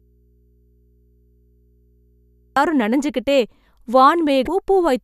எல்லாரும் நனஞ்சுக்கிட்டே, ’வான் மேகம் பூப்பூவாய்